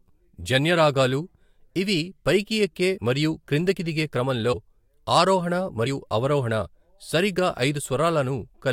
జన్య రాగాలు, ఇవి పైకి ఎక్కే మరియు క్రిందికి దిగే క్రమంలో, ఆరోహణ మరియు అవరోహణ సరిగ్గా ఐదు స్వరాలను